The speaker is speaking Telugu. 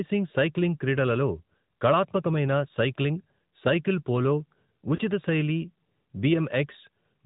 రేసింగ్ సైక్లింగ్ క్రీడలలో కళాత్మకమైన సైక్లింగ్, సైకిల్ పోలో, ఉచిత శైలి బిఎంఎక్స్,